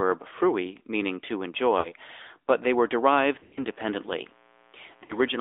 verb frui, meaning to enjoy, but they were derived independently. The original